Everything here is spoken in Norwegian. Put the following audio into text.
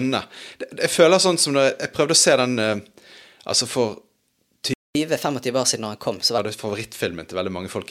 skjønne det, Jeg føler sånn som da jeg prøvde å se den eh, Altså, for 20-25 år siden når han kom, så var det favorittfilmen til veldig mange folk